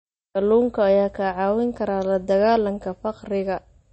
Kalluunka ayaa kaa caawin kara la dagaalanka faqriga.